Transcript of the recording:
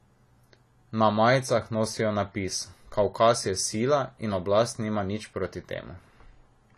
Na majicah nosijo napis: 'Kavkaz je sila' in oblast nima nič proti temu.